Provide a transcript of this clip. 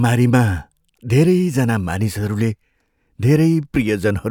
महामारीमा धेरैजना मानिसहरूले धेरै प्रियजनहरू